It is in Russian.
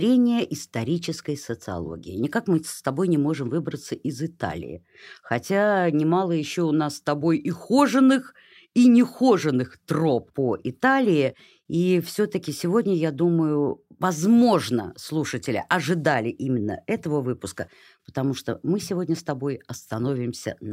зрения исторической социологии. Никак мы с тобой не можем выбраться из Италии. Хотя немало еще у нас с тобой и хоженых, и нехоженных троп по Италии. И все-таки сегодня, я думаю, возможно, слушатели ожидали именно этого выпуска, потому что мы сегодня с тобой остановимся